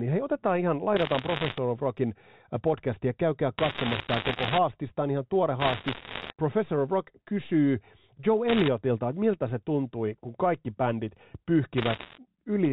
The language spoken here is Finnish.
niin hei, otetaan ihan, lainataan Professor of Rockin äh, podcastia, käykää katsomassa tämä koko haastis, tämä on ihan tuore haastis. Professor of Rock kysyy Joe Elliotilta, että miltä se tuntui, kun kaikki bändit pyyhkivät